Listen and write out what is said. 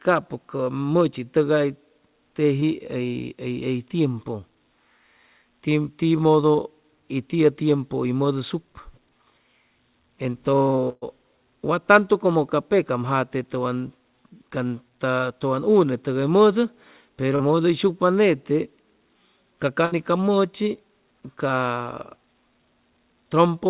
capʉ mʉchi tʉgay teji hʉy hʉy tiempu timʉdʉ y tiʉ tiempu hʉy mʉdʉsucʉ entʉ wa tantu como ca pecam jate tʉwan unetʉg hʉy mʉdʉ pero mʉdʉyshucpa nete ca canica mʉchi, ca trompo